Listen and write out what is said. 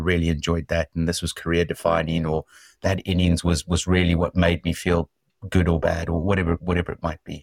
really enjoyed that, and this was career defining, or that innings was was really what made me feel good or bad, or whatever whatever it might be.